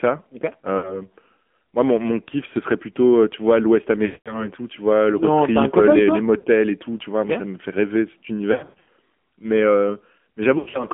ça. Euh, moi, mon, mon, kiff, ce serait plutôt, tu vois, l'Ouest américain tout, tu vois, le road trip, les, motels et tout, tu vois. Moi, ça me fait rêver cet univers. Mais, mais j'avoue qu'il y a un